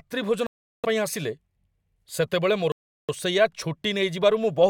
ରାତ୍ରିଭୋଜନ ପାଇଁ ଆସିଲେ, ସେତେବେଳେ ମୋ ରୋଷେଇଆ ଛୁଟି ନେଇଯିବାରୁ ମୁଁ